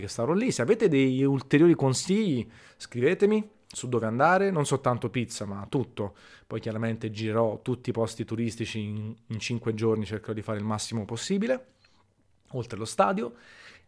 che sarò lì. Se avete degli ulteriori consigli, scrivetemi su dove andare, non soltanto pizza, ma tutto. Poi chiaramente girerò tutti i posti turistici in, in 5 giorni, cercherò di fare il massimo possibile, oltre lo stadio,